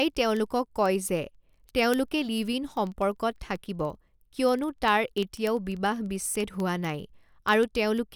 তেওঁলোকক কয় যে তেওঁলোকে লিভ ইন সম্পৰ্কত থাকিব কিয়নো তাৰ এতিয়াও বিবাহ-বিচ্ছেদ হোৱা নাই আৰু তেওঁলোকে